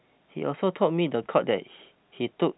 he also told me the court that he he took